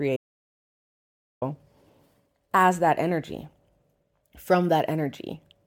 creating, comfortable, as that energy, from that energy,